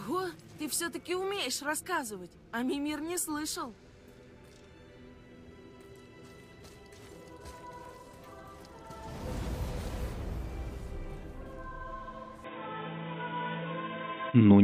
Ого, ты все-таки умеешь рассказывать, а Мимир не слышал. Ну